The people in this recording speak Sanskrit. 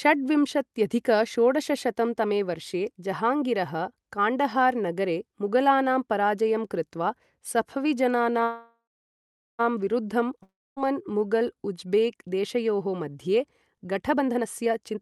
षड्विंशत्यधिक षोडशशतं तमे वर्षे जहाङ्गीरः काण्डहार नगरे मुगलानाम् पराजयं कृत्वा सफवी जनानाम् विरुद्धं ओटोमन मुगल उज्बेक देशयोः मध्ये गठबन्धनस्य